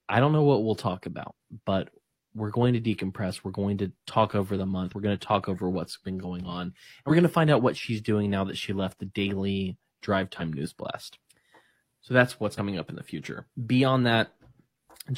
I don't know what we'll talk about, but we're going to decompress. We're going to talk over the month. We're going to talk over what's been going on. And we're going to find out what she's doing now that she left the daily drive time news blast. So that's what's coming up in the future. Beyond that,